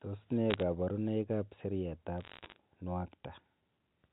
Tos nee koborunoikab seriatab nuakta?